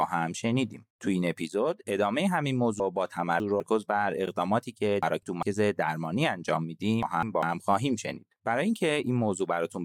هم شنیدیم. تو این اپیزود ادامه همین موضوع رو با تمرکز بر اقداماتی که تو مراکز درمانی انجام میدیم با هم خواهیم شنید. برای اینکه این موضوع براتون